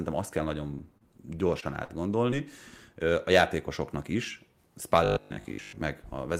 szerintem azt kell nagyon gyorsan átgondolni, a játékosoknak is, Spallettinek is, meg a